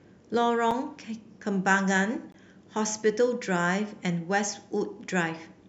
Lorong Kembangan Hospital Drive and Westwood Drive